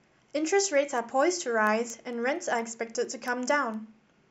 interest rates are poised to rise and rents are expected to come down